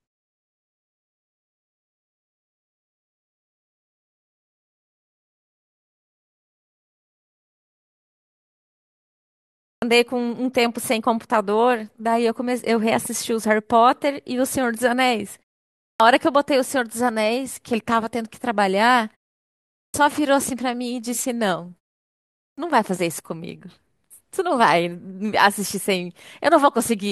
andei com um tempo sem computador, daí eu comecei, eu reassisti os Harry Potter e o Senhor dos Anéis. hora que eu botei o Senhor dos Anéis, que ele tava tendo que trabalhar, só virou assim pra mim e disse: "Não, não vai fazer isso comigo. Tu não vai me assistir sem, eu não vou